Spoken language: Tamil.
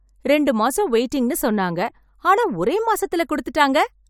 ரெண்டு மாசம் வெயிட்டிங்னு சொன்னாங்க, ஆனா ஒரே மாசத்துல கொடுத்துட்டாங்க.